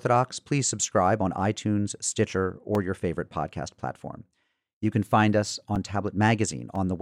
Unorthodox, please subscribe on iTunes, Stitcher, or your favorite podcast platform. You can find us on Tablet Magazine on the